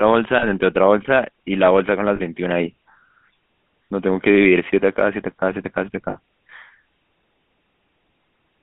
otra bolsa, dentro de otra bolsa y la bolsa con las 21 ahí. No tengo que dividir siete acá, 7 acá, siete acá, 7 acá.